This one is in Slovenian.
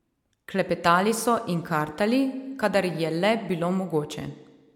Klepetali so in kartali, kadar je le bilo mogoče.